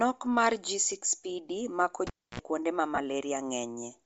Nok mar G6PD mako kuonde ma Malaria ng'enyie.